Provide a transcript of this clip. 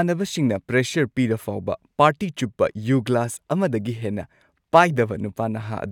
ꯃꯃꯥꯟꯅꯕꯁꯤꯡꯅ pressure ꯄꯤꯔꯐꯥꯎꯕ party ꯆꯨꯞꯄ ꯌꯨ ꯒ꯭ꯂꯥꯁ ꯑꯃꯗꯒꯤ ꯍꯦꯟꯅ ꯄꯥꯏꯗꯕ ꯅꯨꯄꯥ ꯅꯍꯥ